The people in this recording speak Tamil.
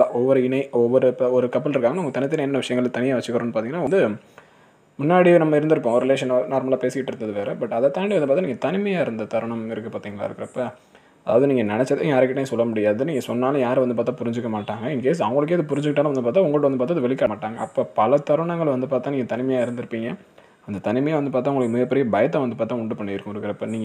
ஒவ்வொரு இணை ஒவ்வொரு இப்போ ஒரு கப்பல் இருக்காங்கன்னா அவங்க தனித்தனி என்ன விஷயங்கள் தனியாக வச்சுக்கிறோன்னு பார்த்தீங்கன்னா வந்து முன்னாடி நம்ம இருந்திருப்போம் ஒரு ரிலேஷன் நார்மலாக பேசிக்கிட்டு இருந்தது வேறு பட் அதை தாண்டி வந்து பார்த்தா நீங்கள் தனிமையாக இருந்த தருணம் இருக்குது பார்த்தீங்களா இருக்கிறப்ப அதாவது நீங்கள் நினச்சதையும் யாருக்கிட்டையும் சொல்ல முடியாது நீங்கள் சொன்னாலும் யாரும் வந்து பார்த்தா புரிஞ்சிக்க மாட்டாங்க இன்கேஸ் அவங்களுக்கே அது புரிஞ்சுக்கிட்டாலும் வந்து பார்த்தா உங்கள்கிட்ட வந்து பார்த்தா வெளிக்காட்ட மாட்டாங்க அப்போ பல தருணங்கள் வந்து பார்த்தா நீங்கள் தனிமையாக இருந்திருப்பீங்க அந்த தனிமையாக வந்து பார்த்தா உங்களுக்கு மிகப்பெரிய பயத்தை வந்து பார்த்தா உண்டு பண்ணியிருக்கும் இருக்கிறப்ப நீங்கள்